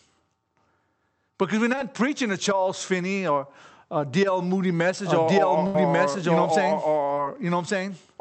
Because we're not preaching a Charles Finney or a D.L. Moody message or, or, or, you know what I'm saying? Or